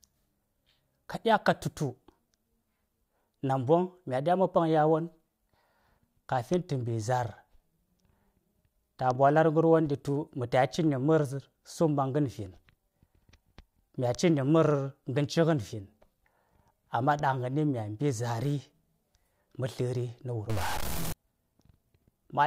ka tlə tə wur ɓa yawon ka ɗya ka tutə namɓon mya dya mə pan, yawon kafin tə mbawalan ngər won di tu mə ta ya cini mər səmma ngən cingən vin amma ɗaŋni caa mɓi zaari mə tləri nə wurɓa. ma